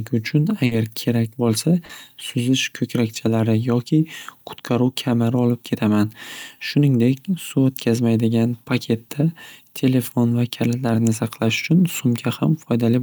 uchun agar kerak bo'lsa suzish ko'krakchalari yoki qutqaruv kamari olib ketaman shuningdek suv o'tkazmaydigan paketda telefon va kalitlarni saqlash uchun sumka ham foydali